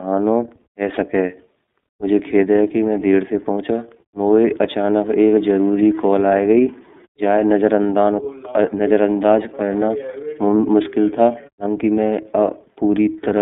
बहाना ह सके। मुझे खेद है कि मैं देर से पहुँचा, मोये अचानक एक जरूरी कॉल आय्ये गई जाए नजरअंदाज करना मुश्किल था। क्यूंकि मैं पूरी तरह